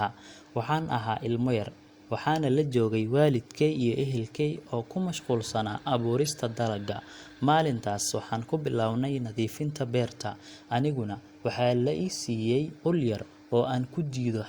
Waxaan ahaa ilmo yar, waxaana la joogay waalidkey iyo ehelkey oo ku mashquulsanaa abuurista dalagga. Maalintaas waxaan ku bilownay nadiifinta beerta, aniguna waxaa la i siiyay ul yar oo aan ku jiido